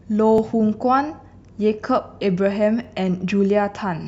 Loh Hoong Kwan Yaacob Ibrahim and Julia Tan